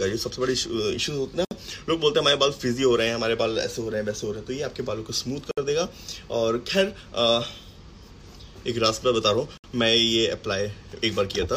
ये सबसे बड़े इशूज होते हैं लोग बोलते हैं हमारे बाल फिजी हो रहे हैं हमारे बाल ऐसे हो रहे हैं वैसे हो रहे हैं तो ये आपके बालों को स्मूथ कर देगा और खैर एक रास्ता बता रहा हूँ मैं ये अप्लाई एक बार किया था